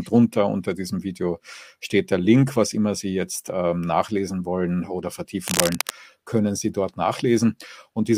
drunter unter diesem Video steht der Link, was immer Sie jetzt äh, nachlesen wollen oder vertiefen wollen können Sie dort nachlesen. Und